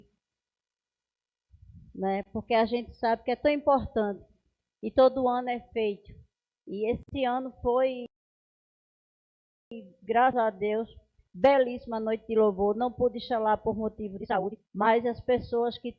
né? Porque a gente sabe que é tão importante e todo ano é feito. E esse ano foi, graças a Deus, belíssima noite de louvor. Não pude chalar por motivo de saúde, mas as pessoas que